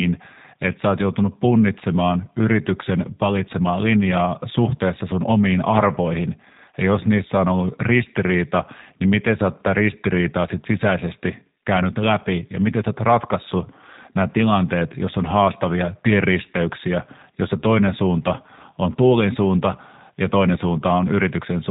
että sä oot joutunut punnitsemaan yrityksen valitsemaa linjaa suhteessa sun omiin arvoihin – ja jos niissä on ollut ristiriita, niin miten sä oot tätä ristiriitaa sit sisäisesti käynyt läpi ja miten sä oot ratkaissut nämä tilanteet, jos on haastavia tienristeyksiä, jossa toinen suunta on tuulin suunta ja toinen suunta on yrityksen